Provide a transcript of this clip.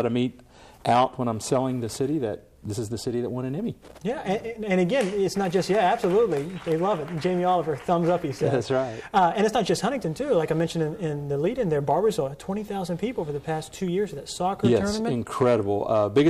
I meet out when I'm selling the city that this is the city that won an Emmy. Yeah, and, and, again, it's not just yeah, absolutely, they love it. Jamie Oliver, thumbs up, he said. That's right. Uh, and it's not just Huntington too. Like I mentioned in, in the lead in there, Barboursville, twenty thousand people for the past two years of that soccer yes, tournament. Yes, incredible, uh, biggest